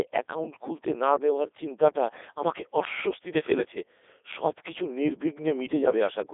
account খুলতে না দেওয়ার চিন্তাটা আমাকে অস্বস্তিতে ফেলেছে, সবকিছু নির্বিঘ্নে মিটে যাবে আশা